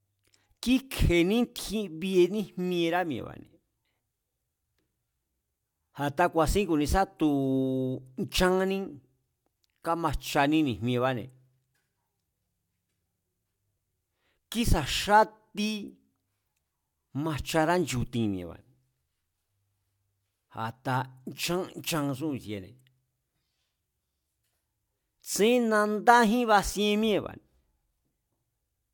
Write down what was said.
kíkje̱enítjin bie níjmierá mi̱e̱ba̱ne̱, a̱ta ku̱a̱sín ku̱nisa tu̱ nchánní kámajchaní ni̱jmiebáne̱, kísa̱ xátí majcharánchu̱tín mi̱e̱ba̱, a̱ta nchán nchan chún i̱tsiene̱. Tsén nandajín basien míée̱ba̱ne̱